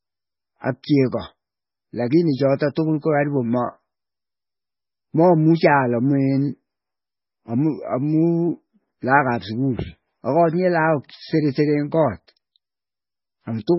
ak cheko, lakini chotok tukul ko aripu ma mamuuchi aal amu inn amu amu laak ap sukul, akatinye laak seresere eng' koot, ang'